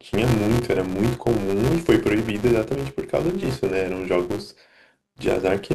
Tinha muito, era muito comum e foi proibido exatamente por causa disso, né? Eram jogos de azar que